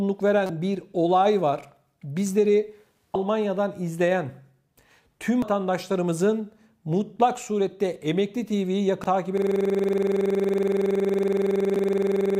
veren bir olay var. Bizleri Almanya'dan izleyen tüm vatandaşlarımızın mutlak surette Emekli TV'yi yakından takip